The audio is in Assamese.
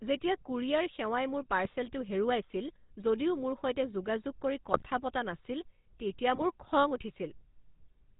যেতিয়া কুৰিয়াৰ সেৱাই মোৰ পাৰ্চেলটো হেৰুৱাইছিল যদিও মোৰ সৈতে যোগাযোগ কৰি কথা পতা নাছিল তেতিয়া মোৰ খং উঠিছিল।